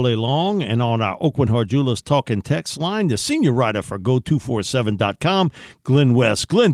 Long and on our Oakland Harjulas talk and text line, the senior writer for Geaux247.com, Glen West. Glen,